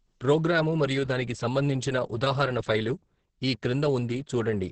Programme మరియు దానికి సంబంధించిన ఉదాహరణ ఫైలు, ఈ క్రింద ఉంది చూడండి.